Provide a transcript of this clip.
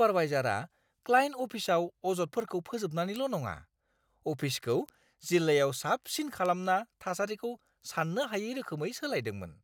सुपारवाइजारआ client अफिसआव अजदफोरखौ फोजोबनानैल' नङा, अफिसखौ जिल्लायाव साबसिन खालामना थासारिखौ सान्नो हायै रोखोमै सोलायदोंमोन।